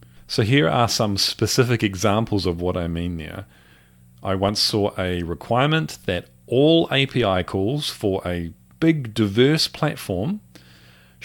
So here are some specific examples of what I mean there. I once saw a requirement that all API calls for a big diverse platform